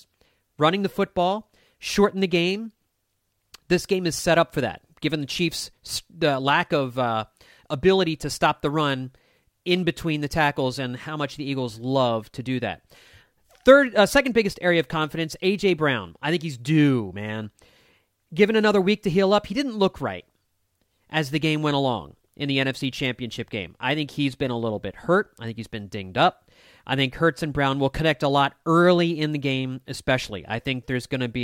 running the football, shorten the game. This game is set up for that given the Chiefs' lack of uh, ability to stop the run in between the tackles and how much the Eagles love to do that. Third, uh, second biggest area of confidence, A.J. Brown. I think he's due, man. Given another week to heal up, he didn't look right as the game went along in the NFC Championship game. I think he's been a little bit hurt. I think he's been dinged up. I think Hurts and Brown will connect a lot early in the game, especially. I think there's going to be